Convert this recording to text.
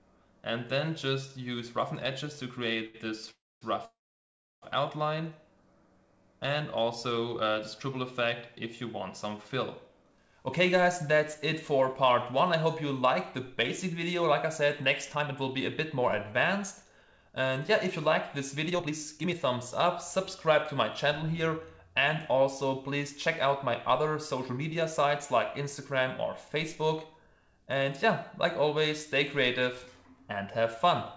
And then just use roughen edges to create this rough outline and also uh, this scribble effect if you want some fill. Okay guys, that's it for part 1. I hope you liked the basic video. Like I said, next time it will be a bit more advanced. And yeah, if you like this video, please give me a thumbs up, subscribe to my channel here, and also please check out my other social media sites like Instagram or Facebook. And yeah, like always, stay creative and have fun.